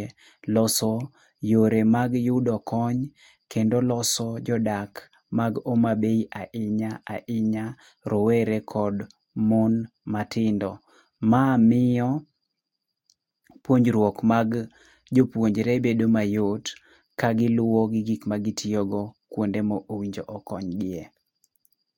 Loso yore mag yudo kony, kendo loso jodak mag Homabay ahinya ahinya. Rowere kod mon matindo. Ma miyo puonjruok mag jopuonjre bedo mayot kagiluwo gi gik magitiyogo kwonde mowinjo okony giye.